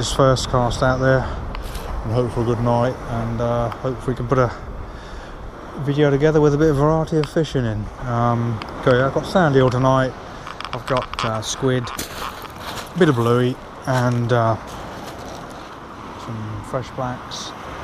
this first cast out there and hope for a good night and uh, hope we can put a video together with a bit of variety of fishing in. Um, okay, I've got sand eel tonight. I've got uh, squid, a bit of bluey and uh, some fresh blacks